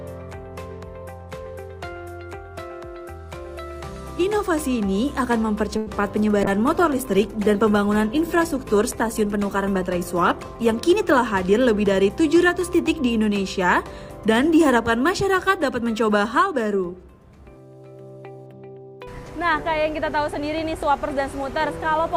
Inovasi ini akan mempercepat penyebaran motor listrik dan pembangunan infrastruktur stasiun penukaran baterai swap yang kini telah hadir lebih dari 700 titik di Indonesia dan diharapkan masyarakat dapat mencoba hal baru. Nah, kayak yang kita tahu sendiri nih, swappers dan smooters, kalau